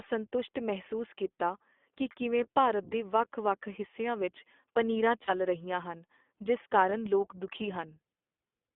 ਅਸੰਤੁਸ਼ਟ ਮਹਿਸੂਸ ਕੀਤਾ ਕਿ ਕਿਵੇਂ ਭਾਰਤ ਦੇ ਵੱਖ ਵੱਖ ਹਿੱਸਿਆਂ ਵਿੱਚ ਪਨੀਰਾਂ ਚੱਲ ਰਹੀਆਂ ਹਨ ਜਿਸ ਕਾਰਨ ਲੋਕ ਦੁਖੀ ਹਨ